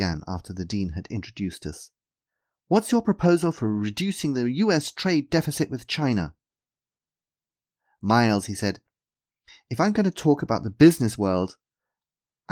began after the Dean had introduced us, what's your proposal for reducing the US trade deficit with China? Miles, he said, if I'm going to talk about the business world,